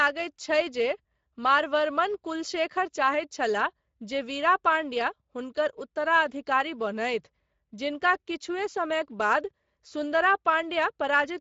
लगैत छै जे मारवर्मन कुलशेखर चाहैत छलाह जे विरा पांड्या हुनकर उत्तराधिकारी बनथि, जिनका किछुए समयक बाद सुन्दरा पाण्ड्या पराजित